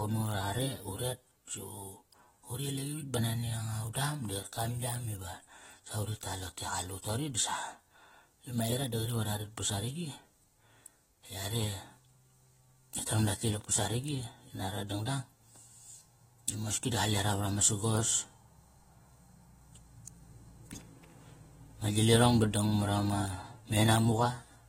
ut na are uret si u, uri ilak ivit ba nani anga udam di qarkam yam iva sa uri tal i rote qale ut toqori disa, taram i aira di qari va ra ret pa saragi, yare i ra taram da tilak pa saragi tina ara dangdang Mos ngi di qale ra varama sagos. Ma gilirong ba dadang marama, menamuqa.